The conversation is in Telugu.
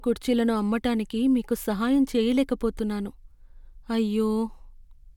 కుర్చీలను అమ్మటానికి మీకు సహాయం చేయలేకపోతున్నాను, అయ్యో.